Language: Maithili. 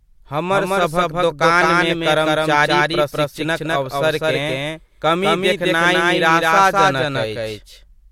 हमर सभक दोकानमे कर्मचारी प्रशिक्षणक अवसरकेँ कमी देखनाय निराशाजनक अछि।